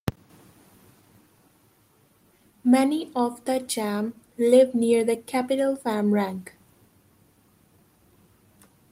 Many of the Cham live near the capital Phan Rang.